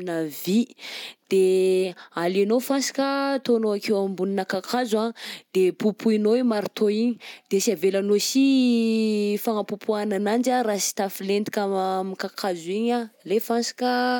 aminà vy, de alainao fansika atanao akeo amboninà kakazo anh de popoinao i marteau igny de sy avelanao si fagnapopoana ananjy anh raha sy tafilentika am'kakazo igny anh lay fansika